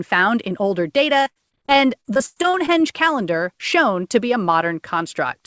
Found in Older Data, and The Stonehenge Calendar Shown to Be a Modern Construct.